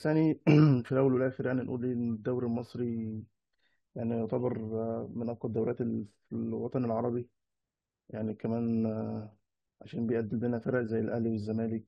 يعني في الأول والآخر يعني نقول إن الدوري المصري يعني يعتبر آه، من أقوى الدوريات ال- في الوطن العربي يعني كمان آه، عشان بيقدم لنا فرق زي الأهلي والزمالك